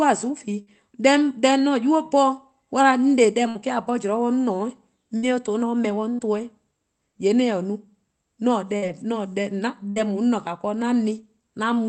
:zuku' fees, deh 'an 'nynuu-a 'bhorn-a, :mor on 'da 'on 'de deh :daa eh-: 'a 'bhorn zean' 'o 'on :ne 'o 'on 'ye-eh 'o :to, :mor 'on 'ble-eh 'on to-eh 'o 'weh, :yee :mor 'on taa-eh no, deh 'on :ne-a ken 'an ne 'an